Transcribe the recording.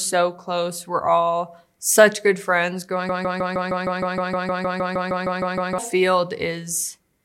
so close. We're all such good friends going field is,